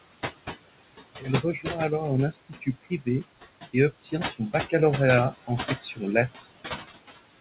Elle rejoint alors un institut privé et obtient son baccalauréat en section lettres.